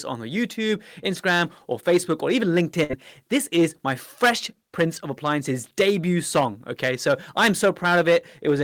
on the YouTube, Instagram, or Facebook, or even LinkedIn. This is my fresh Prince of Appliance's debut song. Okay, so I'm so proud of it. It was a